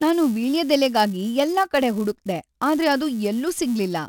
ನಾನು ವೀಳ್ಯದೆಲೆಗಾಗಿ ಎಲ್ಲಾ ಕಡೆ ಹುಡುಕ್ದೆ‌, ಆದ್ರೆ ಅದು ಎಲ್ಲೂ ಸಿಗ್ಲಿಲ್ಲ.